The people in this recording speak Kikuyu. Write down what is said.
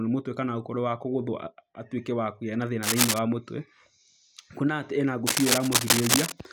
nĩ mũtwe kana wa gũkorwo wa kũgũthwo atuĩke wa kũgĩa na thĩna thĩiniĩ wa mũtwe wake. Kuona atĩ ena ngobia ĩyo ĩramũgĩrĩrĩria